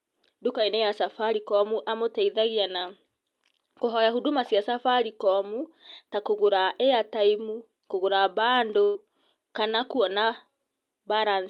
duka-inĩ ya Safaricom amũteithagia na kũhoya huduma cia Safaricom ta kũgũra airtime, kũgũra bundles, kana kuona balance